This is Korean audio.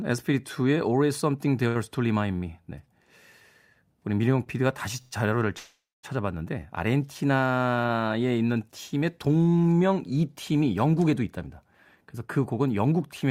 에스피리2의 Always Something There's to Remind Me. 네. 우리 민영 PD가 다시 자료를 찾아봤는데 아르헨티나에 있는 팀의 동명 이 팀이 영국에도 있답니다. 그래서 그 곡은 영국 팀의